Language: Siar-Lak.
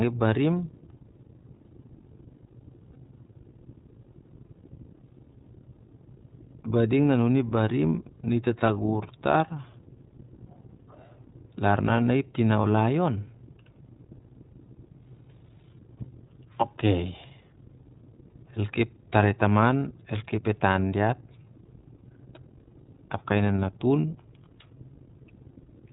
ep barim, e mading na anuni ep barim lar na na i ep tanaulai on. Okay, itik ep tarai taman, el kep e tan diat, kabai nanatun.